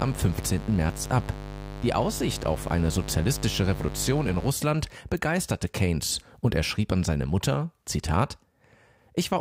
am 15. März ab. Die Aussicht auf eine sozialistische Revolution in Russland begeisterte Keynes und er schrieb an seine Mutter, Zitat, Ich war